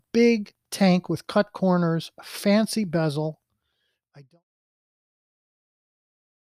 big tank with cut corners, fancy bezel. I don't have it with the bracelet. I have it on a